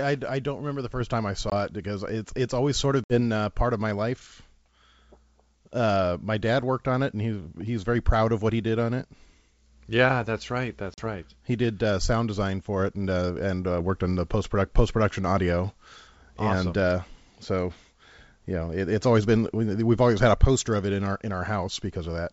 I, I, I don't remember the first time I saw it because it's it's always sort of been uh, part of my life uh, my dad worked on it, and he he's very proud of what he did on it. Yeah, that's right. That's right. He did uh, sound design for it, and uh, and uh, worked on the post product post production audio, awesome. and uh, so you know it, it's always been we've always had a poster of it in our in our house because of that.